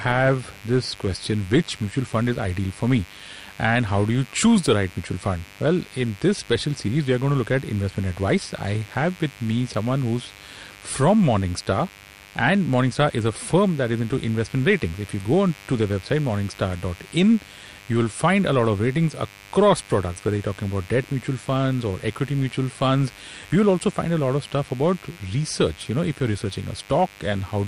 have this question which mutual fund is ideal for me and how do you choose the right mutual fund? Well, in this special series, we are going to look at investment advice. I have with me someone who's from Morningstar and Morningstar is a firm that is into investment ratings. If you go on to their website, morningstar.in, you will find a lot of ratings across products, whether you're talking about debt mutual funds or equity mutual funds. You'll also find a lot of stuff about research, you know, if you're researching a stock and how do